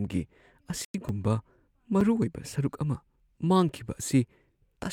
ꯃꯇꯝꯒꯤ ꯑꯁꯤꯒꯨꯝꯕ ꯃꯔꯨꯑꯣꯏꯕ ꯁꯔꯨꯛ ꯑꯃ ꯃꯥꯡꯈꯤꯕ ꯑꯁꯤ